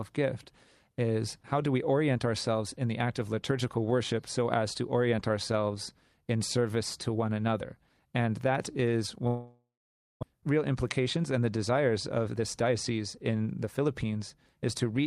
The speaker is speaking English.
gift is how do we orient ourselves in the act of liturgical worship so as to orient ourselves in service to one another? And that is one real implications and the desires of this diocese in the Philippines is to